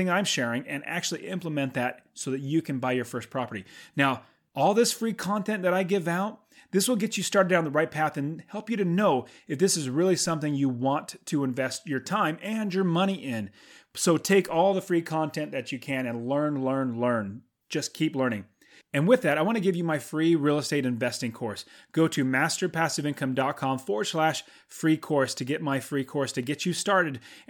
I'm sharing and actually implement that so that you can buy your first property. Now, all this free content that I give out, this will get you started down the right path and help you to know if this is really something you want to invest your time and your money in. So take all the free content that you can and learn, learn, learn. Just keep learning. And with that, I want to give you my free real estate investing course. Go to masterpassiveincome.com forward slash free course to get my free course to get you started.